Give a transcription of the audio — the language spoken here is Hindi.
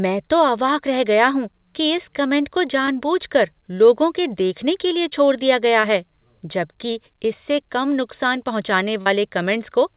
मैं तो अवाक रह गया हूँ कि इस कमेंट को जानबूझकर लोगों के देखने के लिए छोड़ दिया गया है, जबकि इससे कम नुकसान पहुँचाने वाले कमेंट्स को